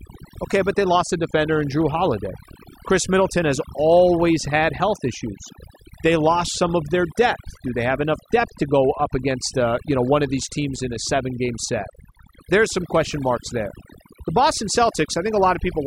Okay, but they lost a defender in Jrue Holiday. Khris Middleton has always had health issues. They lost some of their depth. Do they have enough depth to go up against uh, you know one of these teams in a seven game set? There's some question marks there. The Boston Celtics, I think a lot of people